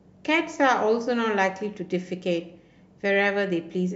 cats are also not likely to defecate wherever they please